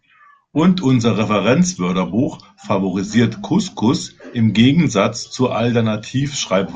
Und unser Referenzwörterbuch favorisiert Couscous im Gegensatz zur Alternativschreibweise.